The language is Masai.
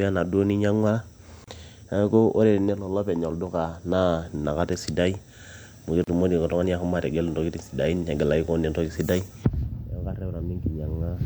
enaduo ninyiang'ua neeku ore tenelo olopeny olduka naa inakata esidai amu ketumoki oltung'ani ahomo ategelu intokitin sidain negelaki kewon entoki sidai neeku karrep nanu enkinyiang'a